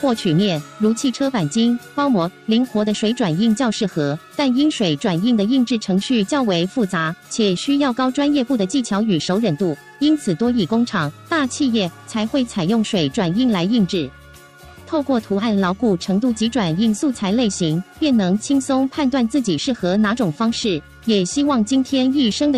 或曲面，如汽车钣金、包膜，灵活的水转印较适合。但因水转印的印制程序较为复杂，且需要高专业度的技巧与熟忍度，因此多以工厂、大企业才会采用水转印来印制。透过图案牢固程度及转印素材类型，便能轻松判断自己适合哪种方式。也希望今天一生的